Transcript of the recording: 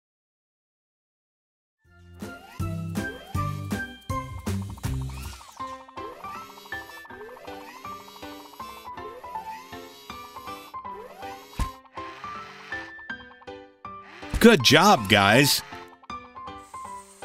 need to be put back on the hinges. Good job, guys.